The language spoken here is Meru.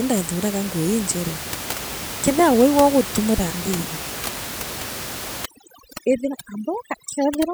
ndathuraga nguu injeru kethira